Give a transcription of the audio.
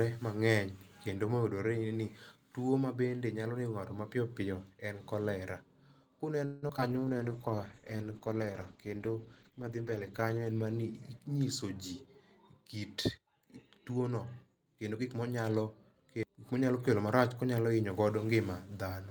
mang'eny kendo moyudore ni tuo mabende nyalo nego ng'ato mapiyo en cholera. Ka uneno kanyo uneno ka en cholera kendo gima dhi mbele kanyo en mana ni inyiso ji kit tuono kendo gik ma onyalo kelo marach ma onyalo hinyo godo ngima dhano.